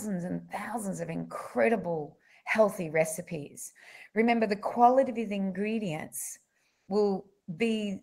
and thousands of incredible healthy recipes. Remember, the quality of the ingredients will be